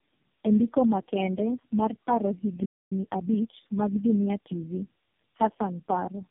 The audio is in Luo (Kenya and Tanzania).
E ndiko makende mar paro higni abich mag Dunia TV, Hassan paro